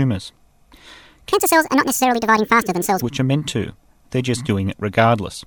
tumours. Cancer cells are not necessarily dividing faster than cells which are meant to, they're just doing it regardless.